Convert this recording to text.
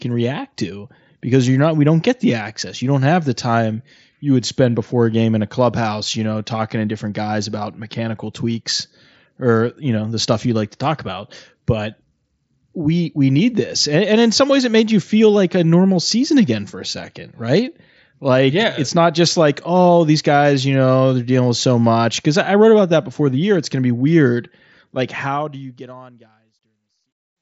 can react to because you're not we don't get the access. You don't have the time you would spend before a game in a clubhouse, you know, talking to different guys about mechanical tweaks or, you know, the stuff you like to talk about. But we we need this. And, and in some ways it made you feel like a normal season again for a second, right? Like yeah. it's not just like, oh, these guys, you know, they're dealing with so much. Cause I wrote about that before the year. It's gonna be weird like how do you get on guys during the se- you